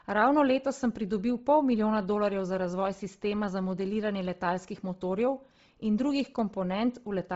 Ravno letos sem pridobil pol milijona dolarjev za razvoj sistema za modeliranje letalskih motorjev in drugih komponent v